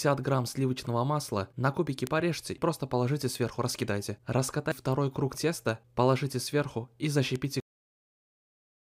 грамм сливочного масла на кубики порежьте и просто положите сверху, раскидайте. Раскатайте второй круг теста, положите сверху и защипите так